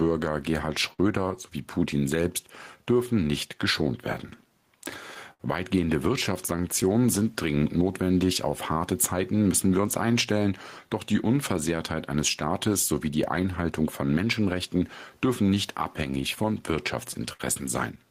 Ehrenbürger Gerhard Schröder sowie Putin selbst dürfen nicht geschont werden. Weitgehende Wirtschaftssanktionen sind dringend notwendig, auf harte Zeiten müssen wir uns einstellen, doch die Unversehrtheit eines Staates sowie die Einhaltung von Menschenrechten dürfen nicht abhängig von Wirtschaftsinteressen sein.